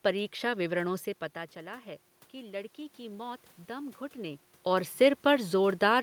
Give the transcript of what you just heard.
शवपरीक्षा विवरणों से पता चला है कि लड़की की मौत दम घुटने और सिर पर ज़ोरदार